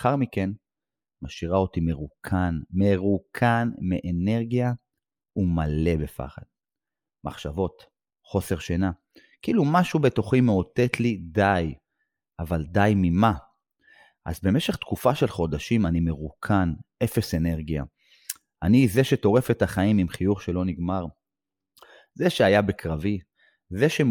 מכן משאירה אותי מרוקן, מרוקן מאנרגיה ומלא בפחד. מחשבות, חוסר שינה, כאילו משהו בתוכי מאותת לי די, אבל די ממה? אז במשך תקופה של חודשים אני מרוקן, אפס אנרגיה. אני זה שטורף את החיים עם חיוך שלא נגמר. זה שהיה בקרבי, זה